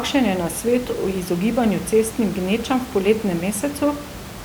kakšen je nasvet o izogibanju cestnim gnečam v poletnem mesecu?